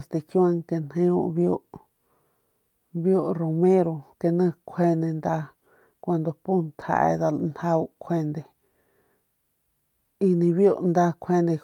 stikiuang ke njeu biu romero ni kjuande kun nda pu ntje kun nibiu kjuande